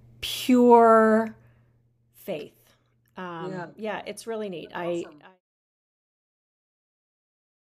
pure faith. Um, yeah. yeah, it's really neat. Awesome. I I I will watch it again.